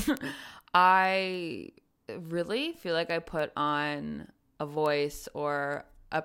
I really feel like I put on a voice or a